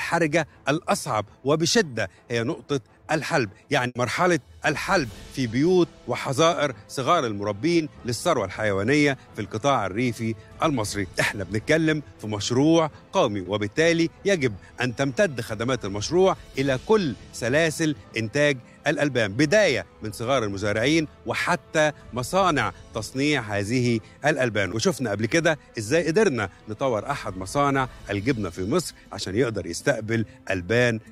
الحرجة الأصعب وبشدة هي نقطة الحلب يعني مرحلة الحلب في بيوت وحظائر صغار المربين للثروة الحيوانية في القطاع الريفي المصري احنا بنتكلم في مشروع قومي وبالتالي يجب أن أن تمتد خدمات المشروع إلى كل سلاسل إنتاج الألبان بداية من صغار المزارعين وحتى مصانع تصنيع هذه الألبان وشفنا قبل كده إزاي قدرنا نطور أحد مصانع الجبنة في مصر عشان يقدر يستقبل ألبان